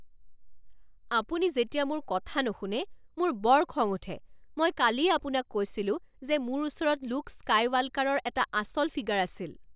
আপুনি যেতিয়া মোৰ কথা নুশুনে মোৰ বৰ খং উঠে। মই কালিয়েই আপোনাক কৈছিলো যে মোৰ ওচৰত লুক স্কাইৱাল্কাৰৰ এটা আচল ফিগাৰ আছিল।